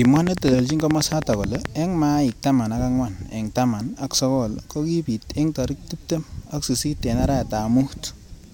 Kimwa netelejin kimosatak kole eng maik taman ak angwan eng taman ak sokol kokibit eng tarik tiptem.ak sisit eng arawet ab mut.